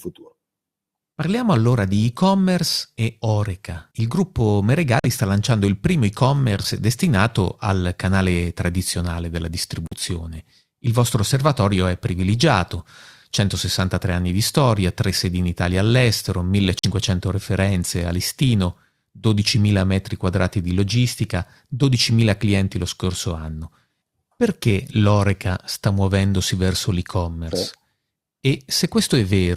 futuro. Parliamo allora di e-commerce e Oreca. Il gruppo Meregali sta lanciando il primo e-commerce destinato al canale tradizionale della distribuzione. Il vostro osservatorio è privilegiato 163 anni di storia, 3 sedi in Italia all'estero, 1500 referenze a listino, 12.000 metri quadrati di logistica, 12.000 clienti lo scorso anno. Perché l'Oreca sta muovendosi verso l'e-commerce? Eh. E se questo è vero,